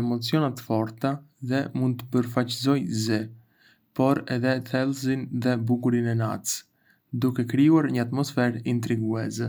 emocione të forta dhe mund të përfaçësojë zi, por edhe thellësinë dhe bukurinë e natës, duke krijuar një atmosferë intriguese.